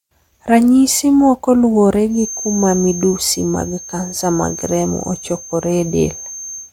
Ranyisi moko luwore gi kuma midusi mag kansa mag remo ochokoree e del.